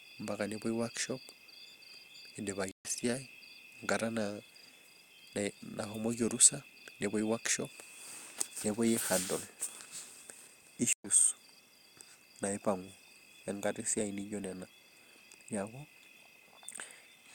mpaka nepuoi workshop eidipaki esiai ,enkata nashomoki orusa ,nepei workshop nepuoi aihandale issues naipangu enkata esiai naijo nena. Neeku